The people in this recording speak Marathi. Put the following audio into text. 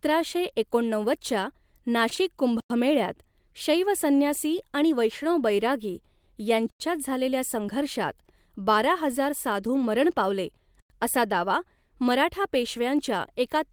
सतराशे एकोणनव्वदच्या नाशिक कुंभमेळ्यात शैव संन्यासी आणि वैष्णव बैरागी यांच्यात झालेल्या संघर्षात बारा हजार साधू मरण पावले असा दावा मराठा पेशव्यांच्या एका